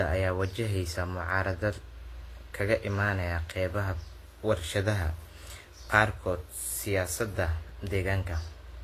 ayaa wajaheysa mucaaradad kaga imaanaya qeybaha warshadaha qaarkood siyaasada deegaanka.